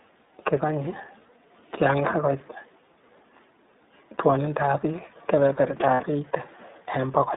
kikonye yan kakoit twonindab beek kebertab Eigty en bogol